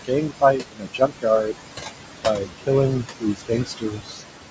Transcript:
gang fight in a junkyard by killing these gangsters,